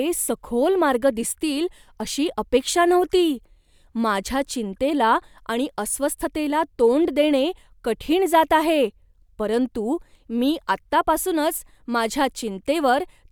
सखोल मार्ग दिसतील अशी अपेक्षा नव्हती! माझ्या चिंतेला आणि अस्वस्थतेला तोंड देणे कठीण जात आहे, परंतु मी आत्तापासूनच माझ्या चिंतेवर